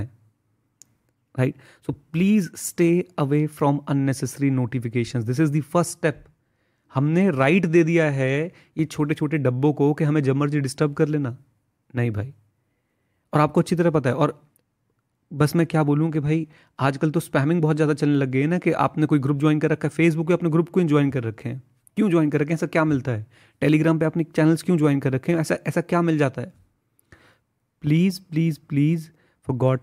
है right so please stay away from unnecessary notification this is the first step हमने right दे दिया है ये छोटे छोटे डब्बों को कि हमें जब मर्जी डिस्टर्ब कर लेना नहीं भाई और आपको अच्छी तरह पता है और बस मैं क्या बोलूँ कि भाई आजकल तो स्पैमिंग बहुत ज़्यादा चलने लग गई है ना कि आपने कोई ग्रुप ज्वाइन कर रखा है फेसबुक पे अपने ग्रुप क्यों ज्वाइन कर रखे हैं क्यों ज्वाइन कर रखे हैं ऐसा क्या मिलता है टेलीग्राम पे आपने चैनल्स क्यों ज्वाइन कर रखे हैं ऐसा ऐसा क्या मिल जाता है please please please for God